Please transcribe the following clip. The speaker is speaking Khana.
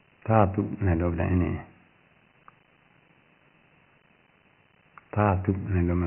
lāa tüp ae lōp ne ini-ii, lāa tüp ne lōp